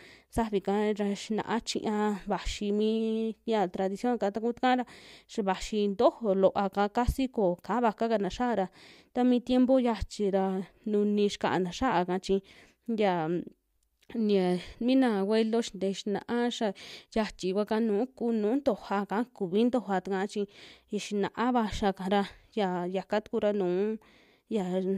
safi'ka ra xinaa chiñaa vaxi mii ya tradiccion ka, taku takaa ra xia vaxi ntojo looa'ka casi koo vaka kana xia'a ra, ta mi tiempo xiachi ra nuni xikaana xia'ka chi xiam, xia mina abuelo xintee xina'a xa yachii vuaka nuu ku, nuu ntoaka kuvi ntojoa taka chi i'i xinava vaxia'ka ra yia yaka tuku ra nuu yaa,